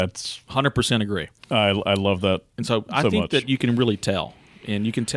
That's hundred percent agree. I I love that. And so, so I think much. that you can really tell, and you can tell